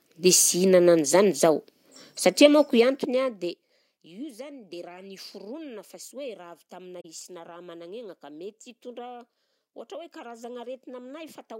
dia sy hihinana an'izany zaho satria manko i antony an dia io zany dia raha niforonina fa sy hoe raha avy tamina isy na raha managn'aigna ka mety hitondra ohatra hoe karazana aretina aminahy fatahorako